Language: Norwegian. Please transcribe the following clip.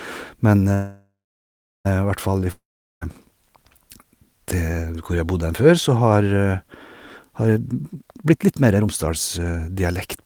Men hvert fall i til til hvor jeg bodde hen før, så har har det bm bm blitt litt mere Romsdalsdialekt